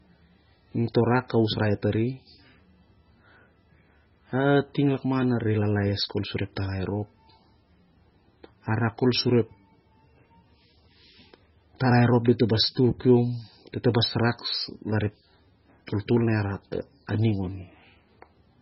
Ning toh rak, a usrai ep, tari. Iau ting lakman areh lalaes sur ep tarai rop arak khol sur dit el bas turkiom, dato basel rak onep toltol na ia ningon.